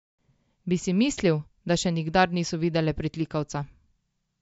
Bi si mislil, da še nikdar niso videle pritlikavca.